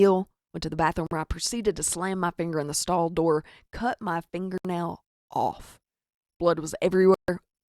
meal, went to the bathroom where I proceeded to slam my finger in the stall door, cut my fingernail off. Blood was everywhere.